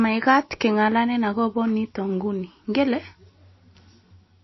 mekat ke ng'alalen akobo nito nguni, ngele?